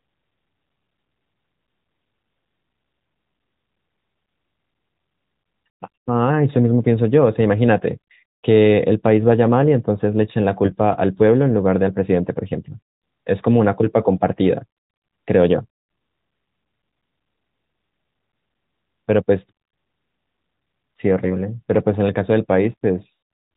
Ah, eso mismo pienso yo. O sea, imagínate que el país vaya mal y entonces le echen la culpa al pueblo en lugar de al presidente, por ejemplo. Es como una culpa compartida, creo yo. Pero pues, sí, horrible. Pero pues en el caso del país, pues,